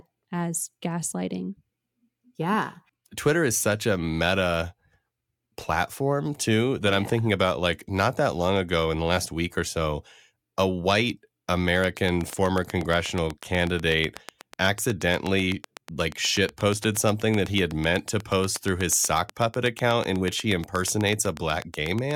as gaslighting. Yeah. Twitter is such a meta platform too that yeah. I'm thinking about like not that long ago in the last week or so a white American former congressional candidate accidentally like shit posted something that he had meant to post through his sock puppet account in which he impersonates a black gay man